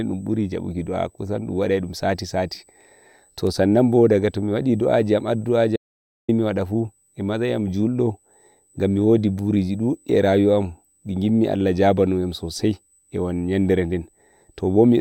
den dum buri jabu ki do'a wajen mi wadai dum sati sati to san nan bo to mi wadi do'aji am mi wada tu eh matsayi am juldo gammi wodi buriji duddi e rayuwa am di gimmi Allah jabono yam sosai e yandere den to bo mi